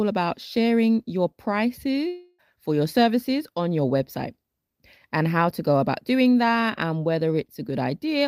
about sharing your prices for your services on your website and how to go about doing that and whether it's a good idea